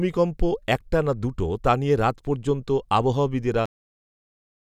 ভূমিকম্প একটা না দুটো, তা নিয়ে রাত পর্যন্ত আবহবিদেরা